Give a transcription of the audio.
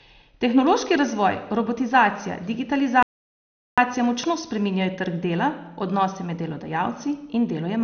Tehnološki razvoj, robotizacija, digitalizacija močno spreminjajo trg dela, odnose med delodajalci in